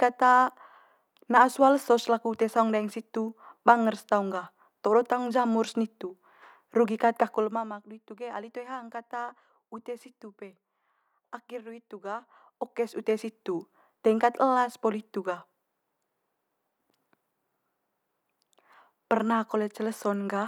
kat na'a sua leso's laku saung ndaeng situ banger's taung's gah todo taung jamur's nitu. Rugi kat kaku le mama du hitu ge e ali toe hang kat ute situ pe. Akhir du hitu gah oke's ute situ teing kat ela's poli hitu gah. Perna kole ce leso'n gah